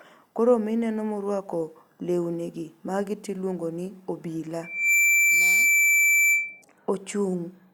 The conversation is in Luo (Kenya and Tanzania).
Koro mineno moruako leunigi magitiluongoni obila ma ochung'